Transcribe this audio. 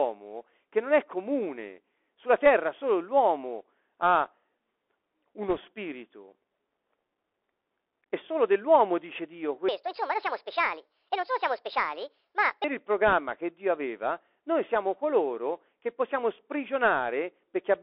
nell'uomo che non è comune. Sulla terra solo l'uomo ha uno spirito. E solo dell'uomo dice Dio questo. Insomma, noi siamo speciali. E non solo siamo speciali, ma per il programma che Dio aveva, noi siamo coloro che possiamo sprigionare perché